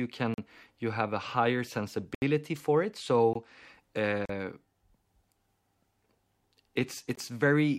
can you have a higher sensibility for it so uh, it's it's very